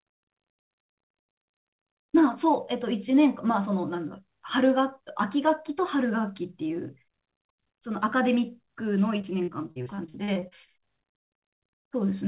まあ、そう、えっと、1年間、まあ、その、なんだ、春学、秋学期と春学期っていう、そのアカデミックの1年間っていう感じで、そうです